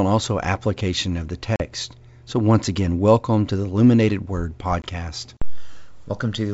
and also application of the text. So, once again, welcome to the Illuminated Word Podcast. Welcome to the